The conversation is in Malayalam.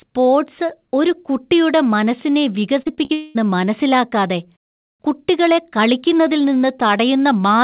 സ്പോർട്സ് ഒരു കുട്ടിയുടെ മനസ്സിനെ വികസിപ്പിക്കുമെന്ന് മനസിലാക്കാതെ ,കുട്ടികളെ കളിക്കുന്നതിൽ നിന്ന് തടയുന്ന